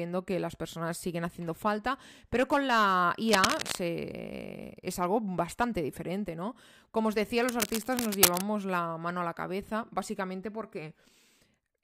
viendo que las personas siguen haciendo falta, pero con la IA se... es algo bastante diferente, ¿no? Como os decía, los artistas nos llevamos la mano a la cabeza, básicamente porque